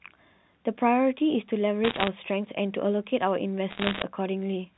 the priority is to leverage our strengths and to allocate our investments accordingly